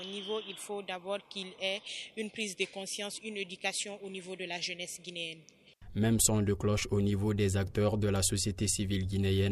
niveau il faut d'abord qu'il y ait une prise de conscience, une éducation au niveau de la jeunesse guinéenne. Même son de cloche au niveau des acteurs de la société civile guinéenne